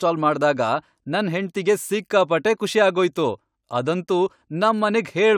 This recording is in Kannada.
ಇನ್ಸ್ಟಾಲ್ ಮಾಡ್ದಾಗ ನನ್ ಹೆಂಡ್ತಿಗೆ ಸಿಕ್ಕಾಪಟ್ಟೆ ಖುಷಿ ಆಗೋಯ್ತು. ಅದಂತೂ ನಮ್ಮನೆಗ್